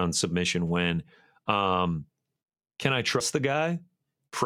round submission win. Um, can I trust the guy?